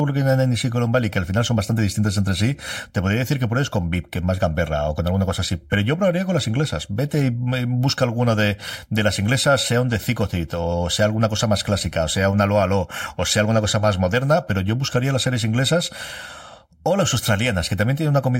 Brooklyn Nine-Nine y que al final son bastante distintas entre sí, te podría decir que pruebes con VIP, que es más gamberra o con alguna cosa así. Pero yo probaría con las inglesas. Vete y mm, busca alguna de, de las inglesas, sea un de Zicotit, o sea alguna cosa más clásica, o sea una Loa Lo, o sea alguna cosa más moderna, pero yo buscaría las series inglesas o las australianas, que también tienen una comedia